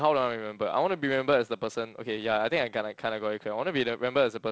how do I want to be remembered I want to be remembered as the person okay ya I think I kind kinda like got I want to be remembered as a